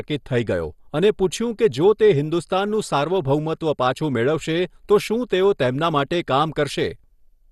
થઈ ગયો અને પૂછ્યું કે જો તે હિન્દુસ્તાનનું સાર્વભૌમત્વ પાછું મેળવશે તો શું તેઓ તેમના માટે કામ કરશે.